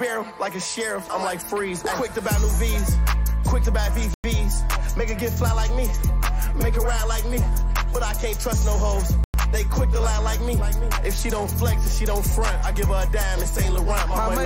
barrel, like a sheriff, I'm like, freeze. Ay, quick to buy new V's, quick to buy VVs. Make a get fly like me, make a ride like me but I can't trust no hoes. They quick to lie like me. If she don't flex and she don't front, I give her a dime and St. Laurent. My, My money